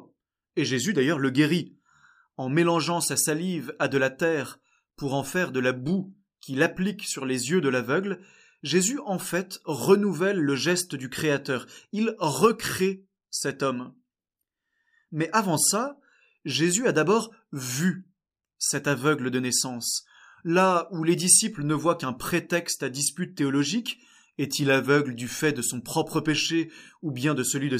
Et Jésus d'ailleurs le guérit en mélangeant sa salive à de la terre pour en faire de la boue qu'il applique sur les yeux de l'aveugle, Jésus en fait renouvelle le geste du Créateur, il recrée cet homme. Mais avant ça, Jésus a d'abord vu cet aveugle de naissance. Là où les disciples ne voient qu'un prétexte à dispute théologique, est-il aveugle du fait de son propre péché ou bien de celui de